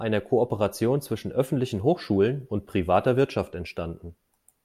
einer Kooperation zwischen öffentlichen Hochschulen und privater Wirtschaft entstanden.